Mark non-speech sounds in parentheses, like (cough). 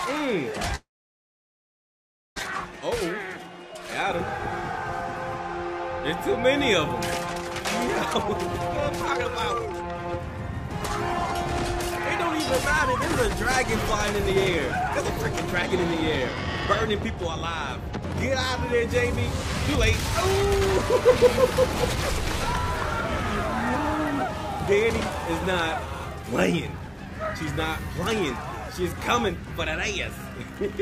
Mmm. Oh, got him. There's too many of them. Yo, what I'm talking about? They don't even matter. There's a dragon flying in the air. There's a freaking dragon in the air, burning people alive. Get out of there, Jamie. Too late. Oh. (laughs) Danny is not playing. She's not playing. She's coming for that ass. (laughs)